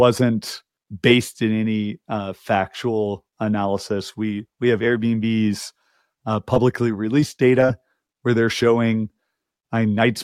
wasn't based in any uh, factual analysis. We we have Airbnb's uh, publicly released data where they're showing I uh, nights